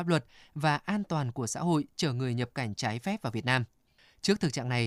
luật và an toàn của xã hội chở người nhập cảnh trái phép vào Việt Nam. Trước thực trạng này,